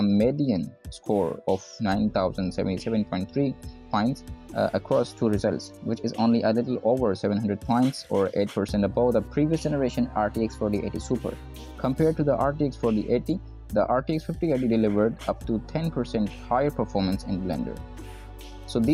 median score of 9077.3 points uh, across two results, which is only a little over 700 points or 8% above the previous generation RTX 4080 Super. Compared to the RTX 4080, the RTX 5080 delivered up to 10% higher performance in Blender. So these